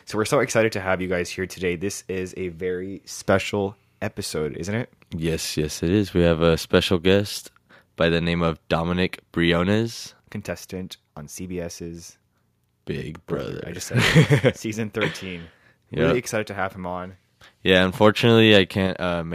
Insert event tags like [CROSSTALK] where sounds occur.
So we're so excited to have you guys here today. This is a very special episode, isn't it? Yes, yes, it is. We have a special guest by the name of Dominic Briones, contestant on CBS's Big Brother. I just said [LAUGHS] season 13. Yep. Really excited to have him on. Yeah, unfortunately, I can't uh,